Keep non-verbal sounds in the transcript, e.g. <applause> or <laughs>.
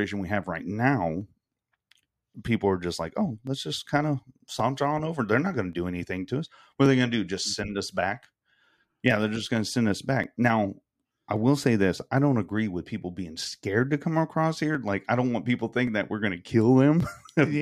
we have right now, people are just like, oh, let's just kind of saunter on over. They're not going to do anything to us. What are they going to do? Just mm-hmm. send us back? Yeah, they're just going to send us back. Now, I will say this I don't agree with people being scared to come across here. Like, I don't want people thinking that we're going to kill them. <laughs>